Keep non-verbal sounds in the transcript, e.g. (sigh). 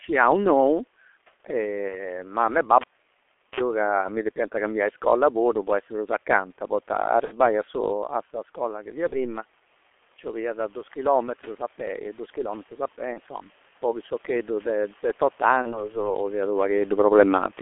bixinau nou (hesitation) mama e babbu ca mi depiant cambiai iscola puru po essi prus acanta, poita arribai a su a sa iscola chi fia prima nci'oliant dus chilometrus a pei e dus chilometrus a pei, insoma, po unu piciocheddu de set'ot'annus fiat u' pagheddu problematicu